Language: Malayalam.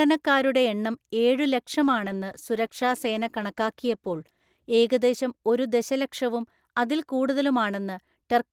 പ്രകടനക്കാരുടെ എണ്ണം ഏഴുലക്ഷം ആണെന്ന് സുരക്ഷാ സേന കണക്കാക്കിയപ്പോൾ, ഏകദേശം ഒരു ദശലക്ഷവും അതിൽ കൂടുതലും ആണെന്ന്